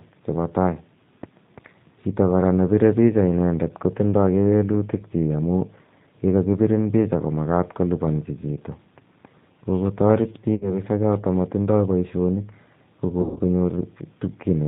chebo tai, chito koraa nebire picha inendet kotindo kewelutikyik amun yekokibirin pichait komakat koliliponjin chito kokotoret chit nemotindo boisionik kokon konyor tuguk